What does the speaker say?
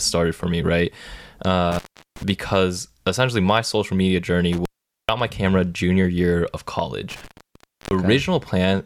started for me, right? Uh, because essentially my social media journey my camera junior year of college. okay. original plan,